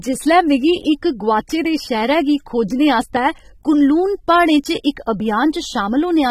जिसलै मिगी इक गोआचै दे शैह्रै गी खोजने आस्तै कुनलून प्हाड़ें च इक अभियान च शामल होने